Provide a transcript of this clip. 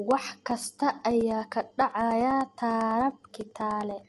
wax kasta ayaa ka dhacaya taarab kitaale